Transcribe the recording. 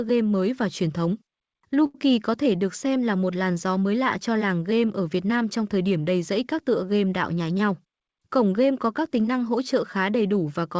game mới và truyền thống. Lucky có thể được xem là một làn gió mới lạ cho làng game ở Việt Nam trong thời điểm đầy rẫy các tựa game đạo nhái nhau. Cổng game có các tính năng hỗ trợ khá đầy đủ và có